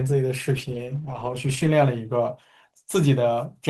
自己的视频，然后去训练了一个自己的这